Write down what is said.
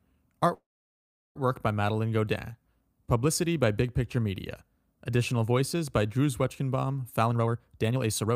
Artwork by Madeline Godin. Publicity by Big Picture Media. Additional voices by Drew Zwetchkenbaum, Fallon Rower, Daniel Asa